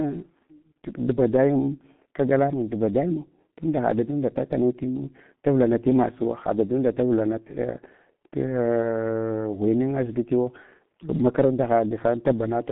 tubadai kag alamun, tubadaimun tunda ha dadunda datanu timu, davalana tima suwa, hadachunda davulana a ghuenan asitiyiwa, makaranta haɗ han tabanatawa.